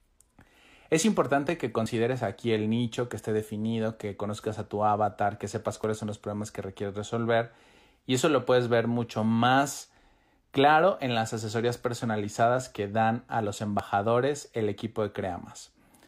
Es importante que consideres aquí el nicho que esté definido, que conozcas a tu avatar, que sepas cuáles son los problemas que requieres resolver y eso lo puedes ver mucho más claro en las asesorías personalizadas que dan a los embajadores el equipo de Creamas.